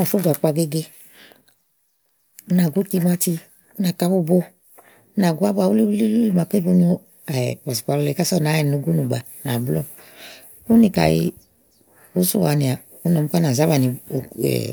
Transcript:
nà fó gùu akpagege, ù nà gú timáti, ú nà ká bubo, ú nà gú ábua wúlíwúlí màaké bo nyo bɔ̀sìkplà lɔ lèe kàsa ú nàa ni ugúnùgbàa, nàblɔ̀ɔ úni kàyi ùú sowàanìà úni ɔmi ká nà zá banìi,